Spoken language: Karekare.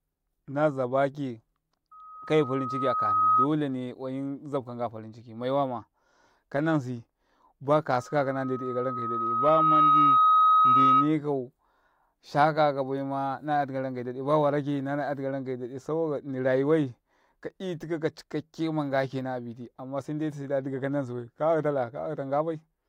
na zabaka ka yai farin ciki aka hni dalene wayam zab ka nga afarin ciki mai wama dolene kanansi bakasi kakau na ndetu ekau rankai dade bamandi ndene kau shaka kasabo ndina rayu wai ka 'yuti ka kau cikakke ma nga kenan abiti ammase ndetuda dika kananbibai ka akatala ka akata men bai